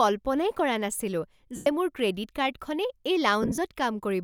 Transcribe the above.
কল্পনাই কৰা নাছিলো যে মোৰ ক্ৰেডিট কাৰ্ডখনে এই লাউঞ্জত কাম কৰিব!